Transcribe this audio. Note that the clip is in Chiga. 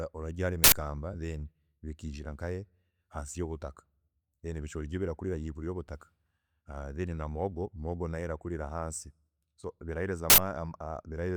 orabyaara emikamba then bikiijira nkahe, hansi yobutaka. then ebicoori byo birakurira higuru yobutaka, na muhogo nayo erakurira hansi, so biraheereza amaani,